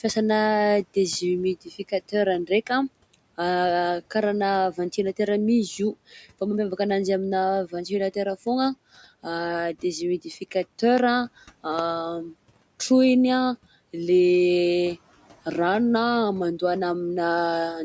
fiasanà déshumidificateur ndraika karahanà ventilateur mi izy io, fa mampiavaka ananjy aminà ventilateur foagna déshumifidicateur anh trohiny anh le rano na hamandoàna aminà